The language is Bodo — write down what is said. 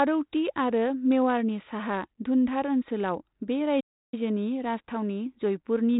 हाड़ौती आरो मेवाड़नि साहा धुन्धार ओनसोलाव, बे रायजोनि राजथावनि जयपुरनि